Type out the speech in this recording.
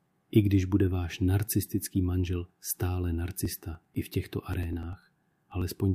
i když bude váš narcistický manžel stále narcista i v těchto arénách, alespoň